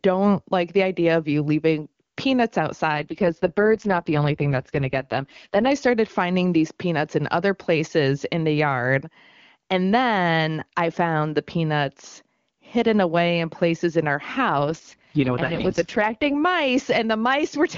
don't like the idea of you leaving peanuts outside because the bird's not the only thing that's going to get them. Then I started finding these peanuts in other places in the yard. And then I found the peanuts hidden away in places in our house. You know what and that it means. was attracting mice and the mice were